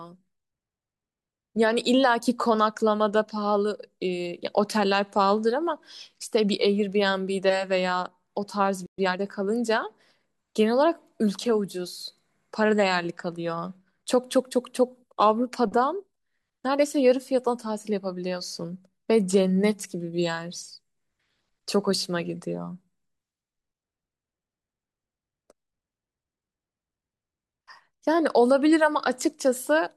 Yani illaki konaklamada pahalı, e, ya oteller pahalıdır ama işte bir Airbnb'de veya o tarz bir yerde kalınca genel olarak ülke ucuz. Para değerli kalıyor. Çok çok çok çok Avrupa'dan neredeyse yarı fiyatına tatil yapabiliyorsun. Ve cennet gibi bir yer. Çok hoşuma gidiyor. Yani olabilir ama açıkçası